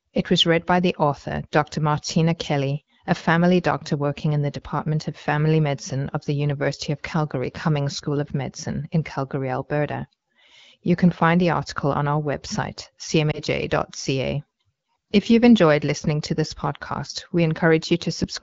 It was read by the author, Dr. Martina Kelly, a family doctor working in the Department of Family Medicine of the University of Calgary Cumming School of Medicine in Calgary, Alberta. You can find the article on our website, cmaj.ca. If you've enjoyed listening to this podcast, we encourage you to subscribe